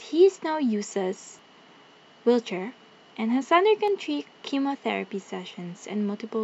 he is now uses wheelchair and has undergone three chemotherapy sessions and multiple